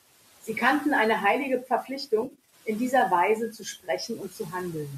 Sie kannten eine heilige Verpflichtung, in dieser Weise zu sprechen und zu handeln.